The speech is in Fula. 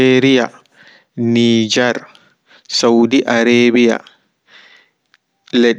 Nigeria, niger, saudi araɓia,